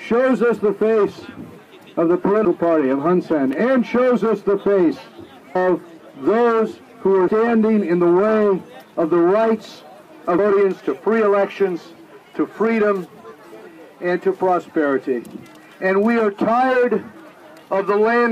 shows us the face of the political party of Hun Sen and shows us the face of those who are standing in the way of the rights of Cambodians to free elections, to freedom, and to prosperity. And we are tired of the land